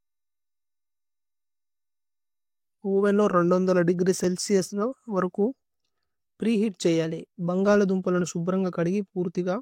Oven ലോ വോര്കു preheat ഛയലേ। ഭന്ഗല ധുമ്പല നുശുബ്രന്ഗ കദി, പുരുഥി ഗ